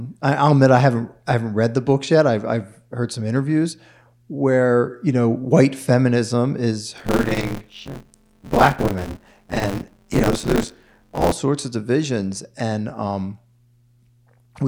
I, will admit I haven't I haven't read the books yet. I've I've heard some interviews where you know white feminism is hurting sure. black women, and you know, so there's all sorts of divisions, and um, we